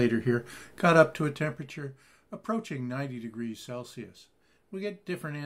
here got up to a temperature approaching 90 degrees Celsius. We get different